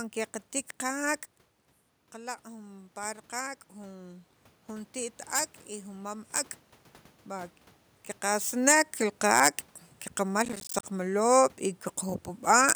katiik qaak' qalaq' jun par qaak' jun te't ak' y jun mam ak' va kiqasnek li qaak' kiqamal risaqmaloob' y qajupub'a'